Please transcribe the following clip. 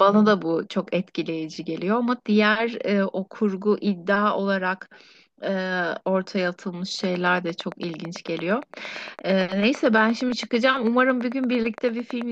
bana da bu çok etkileyici geliyor ama diğer e, o kurgu iddia olarak e, ortaya atılmış şeyler de çok ilginç geliyor. E, neyse ben şimdi çıkacağım. Umarım bir gün birlikte bir film